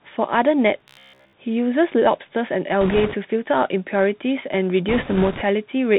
for other nets he uses lobsters and algae to filter out impurities and reduce the mortality